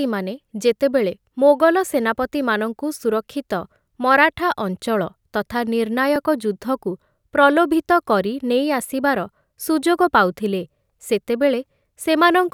ଯେତେବେଳେ ମୋଗଲ ସେନାପତିମାନଙ୍କୁ ସୁରକ୍ଷିତ ମରାଠା ଅଞ୍ଚଳ ତଥା ନିର୍ଣ୍ଣାୟକ ଯୁଦ୍ଧକୁ ପ୍ରଲୋଭିତ କରି ନେଇ ଆସିବାର ସୁଯୋଗ ପାଉଥିଲେ, ସେତେବେଳେ ସେମାନଙ୍କ